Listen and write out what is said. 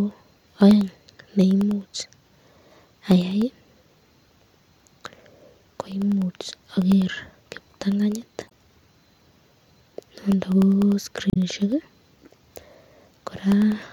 aeng neimuchi ayai koimuch ager kiptanganyit nondon ko skrinishek koraa